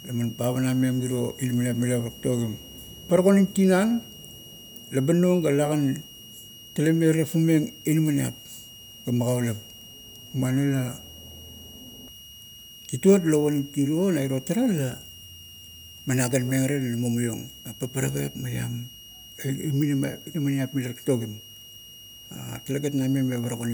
laman pavanameng miro ina inamaniap mila taktogim. Parak onim tinan, laba nong ga lagan, tale me tafameng inamaniap, ga magaulup, muana la, tituot lop onim tiro na iro tara la, man naganmeng me parak onim